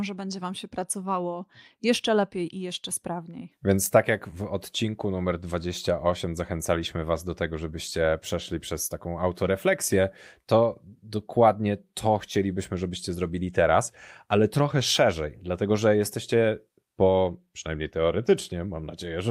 że będzie Wam się pracowało jeszcze lepiej i jeszcze sprawniej. Więc tak jak w odcinku numer 28 zachęcaliśmy Was do tego, żebyście przeszli przez taką autorefleksję, to dokładnie to chcielibyśmy, żebyście zrobili teraz, ale trochę szerzej, dlatego że jesteście po, przynajmniej teoretycznie, mam nadzieję, że